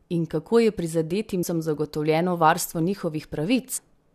In kako je prizadetim delavcem zagotovljeno varstvo njihovih pravic?